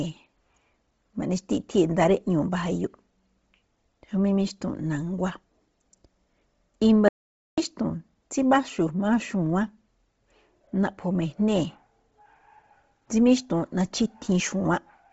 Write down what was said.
naꞌne xtiꞌthii̱ nda̱a̱ rí iꞌñuu̱ mbá jayu, jamí míxtu̱u̱n na̱nguá. I̱mba̱ míxtu̱u̱n, tsímbáxu̱u̱ ga̱jma̱á xu̱wánꞌ, naꞌpho̱ mijnée̱, tsí míxtu̱u̱n nachíthiin xu̱wánꞌ,